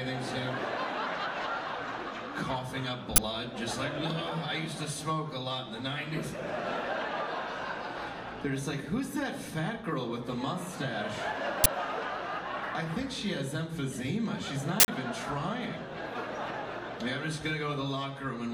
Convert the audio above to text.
bathing suit coughing up blood, just like, I used to smoke a lot in the 90s. They're just like, who's that fat girl with the mustache? I think she has emphysema. She's not even trying. I mean, I'm just gonna go to the locker room and